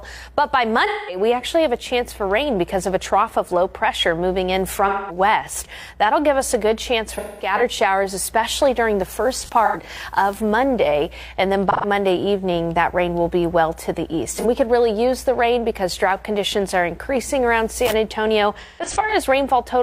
But by Monday, we actually have a chance for rain because of a trough of low pressure moving in from west. That'll give us a good chance for scattered showers, especially during the first part of Monday. And then by Monday evening, that rain will be well to the east. we could really use the rain because drought conditions are increasing around San Antonio. As far as rainfall